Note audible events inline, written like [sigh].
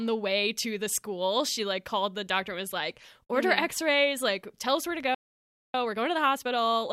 the way to the school. She like called the doctor and was like, order mm mm-hmm. x rays, like tell us where to go. We're going to the hospital, [laughs]